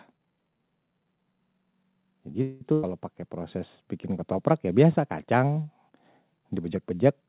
gitu kalau pake proses bikin ketoprak ya biasa, kacang dibejek-bejek